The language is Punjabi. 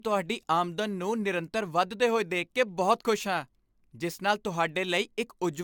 ਤੁਹਾਡੀ ਆਮਦਨ ਨੂੰ ਨਿਰੰਤਰ ਵਧਦੇ ਹੋਏ ਦੇਖ ਕੇ ਬਹੁਤ ਖੁਸ਼ ਹਾਂ, ਜਿਸ ਨਾਲ ਤੁਹਾਡੇ ਲਈ ਇੱਕ ਉੱਜਵਲ